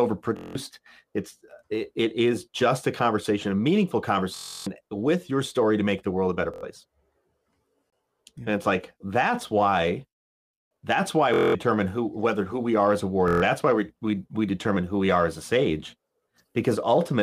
overproduced it's it, it is just a conversation a meaningful conversation with your story to make the world a better place yeah. and it's like that's why that's why determine who whether who we are as a warrior that's why we we, we determine who we are as a sage because ultimately